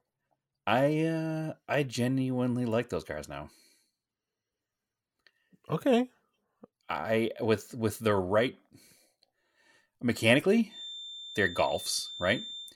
I uh I genuinely like those cars now. Okay. I with with the right mechanically, they're golfs, right?